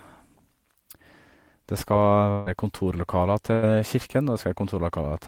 Det skal være kontorlokaler til kirken, og det skal være kontorlokaler